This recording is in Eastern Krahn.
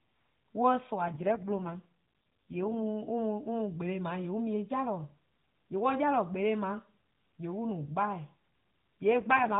:mor on soan' 'jlehn-gblon: :dao' :yee' on mu 'bhorke :dao' ya-dih: :mor on ya-dih 'bhorke :dao' :yee' on no gbeheh:, :yee' gbeheh: :dao'